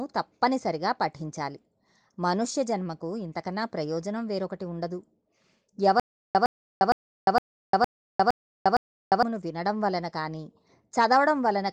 తప్పనిసరిగా పఠించాలి మనుష్య జన్మకు ఇంతకన్నా ప్రయోజనం వేరొకటి ఉండదు ఎవరు వినడం వలన కానీ చదవడం వలన